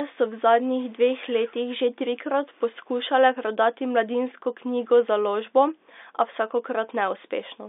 so v zadnjih dveh letih že trikrat poskušale prodati Mladinsko knjigo Založbo, a vsakokrat neuspešno.